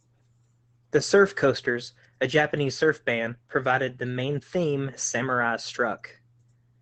The Surf Coasters, a Japanese surf band, provided the main theme, "Samurai Struck".